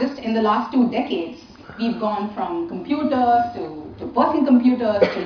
just in the last two decades, we've gone from computers to, to personal computers to